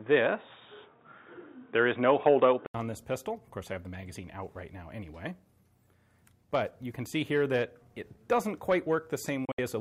this. There is no hold open on this pistol. Of course, I have the magazine out right now anyway. But you can see here that it doesn't quite work the same way as a